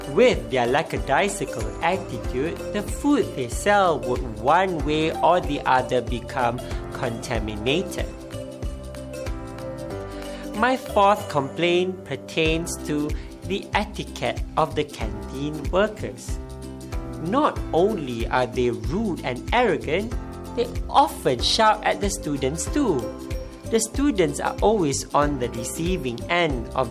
With their lackadaisical attitude, the food they sell would one way or the other become contaminated. My fourth complaint pertains to the etiquette of the canteen workers. Not only are they rude and arrogant, they often shout at the students too. The students are always on the receiving end of